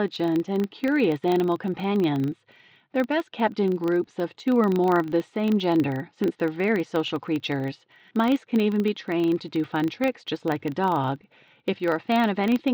and curious animal companions. They're best kept in groups of two or more of the same gender since they're very social creatures. Mice can even be trained to do fun tricks just like a dog. If you're a fan of anything